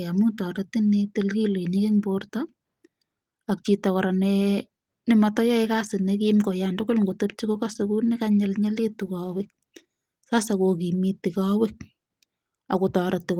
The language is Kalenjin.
amu taretin itil kiloinik eng borto ak chito ne matayaei kasit ko kasei kokanyelit kawek kotareti